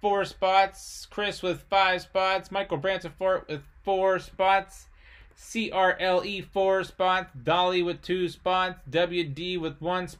four spots, Chris with five spots, Michael Brancefort with four spots, CRLE four spots, Dolly with two spots, WD with one